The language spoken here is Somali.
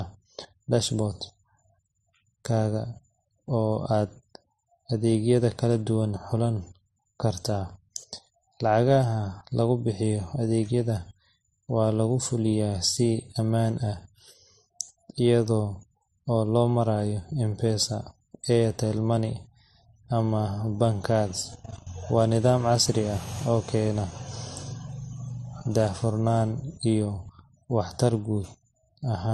dashboard kaaga oo aad adeegyada kala xulan kartaa. Lacagaha lagu bixiyo adeegyada waxaa lagu fuliyaa si aamin ah iyada oo loo marayo M-Pesa, Airtel Money, ama bank card. Waa nidaam casri ah oo keena daahfurnaan iyo waxtar guud ahaan